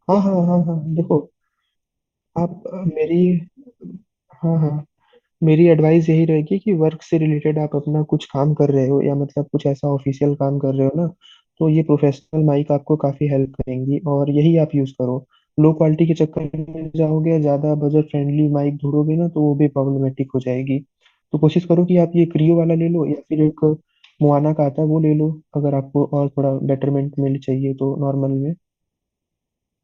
हाँ हाँ हाँ हाँ देखो आप अ, मेरी हाँ हाँ मेरी एडवाइस यही रहेगी कि वर्क से रिलेटेड आप अपना कुछ काम कर रहे हो या मतलब कुछ ऐसा ऑफिशियल काम कर रहे हो ना तो ये प्रोफेशनल माइक आपको काफ़ी हेल्प करेंगी और यही आप यूज़ करो लो क्वालिटी के चक्कर में जाओगे या ज़्यादा बजट फ्रेंडली माइक ढूंढोगे ना तो वो भी प्रॉब्लमेटिक हो जाएगी तो कोशिश करो कि आप ये क्रियो वाला ले लो या फिर एक मुआना का आता है वो ले लो अगर आपको और थोड़ा बेटरमेंट में चाहिए तो नॉर्मल में